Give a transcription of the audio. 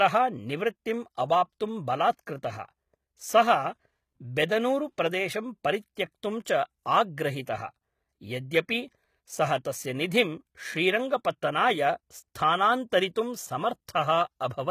निवृत्तिम् अवाप्तुम् बलात्कृतः, सः बेदनूरु प्रदेशं परित्यक्तुं च आग्रहितः, यद्यपि सः तस्य निधिं श्रीरङ्गपत्तनाय स्थानन्तरितुं समर्थः अभवत्।